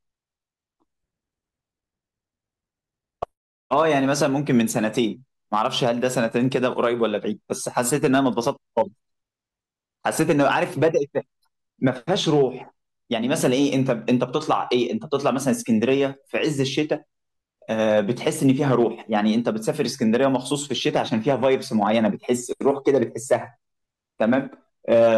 اه يعني مثلا ممكن من سنتين ما اعرفش هل ده سنتين كده قريب ولا بعيد بس حسيت ان انا ما اتبسطتش خالص حسيت انه عارف بدات ما فيهاش روح يعني مثلا ايه انت انت بتطلع ايه انت بتطلع مثلا اسكندريه في عز الشتاء آه، بتحس ان فيها روح يعني انت بتسافر اسكندريه مخصوص في الشتاء عشان فيها فايبس معينه بتحس روح كده بتحسها تمام آه،